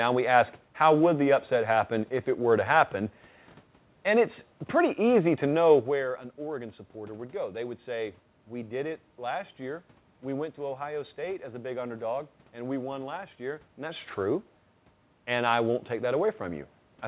down, we ask how would the upset happen if it were to happen? And it's pretty easy to know where an Oregon supporter would go. They would say, "We did it last year. We went to Ohio State as a big underdog and we won last year." And that's true. And I won't take that away from you. I